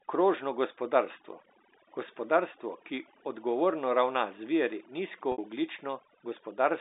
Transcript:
krožno gospodarstvo, gospodarstvo, ki odgovorno ravna z viri, nizkoogljično gospodarstvo